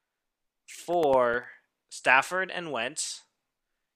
for Stafford and Wentz,